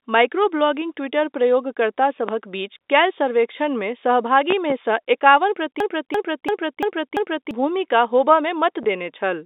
Micro blogging Twitter प्रयोगकर्तासभक बीच कयल सर्वेक्षणमे सहभागीमे सँ इक्यावन प्रतिशत भूमिका होमयमे मत देने छल।